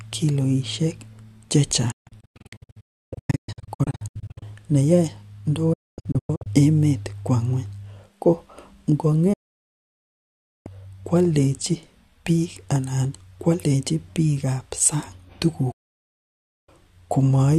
kiloisiek chechang. Kit age kora emeet kwo ngueny ko ingo'et koaldechin bik anan koaldechin bikab sang tuguk kwak